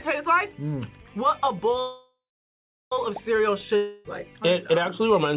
it tastes like? Mm. What a bowl of cereal should like. It, it actually reminds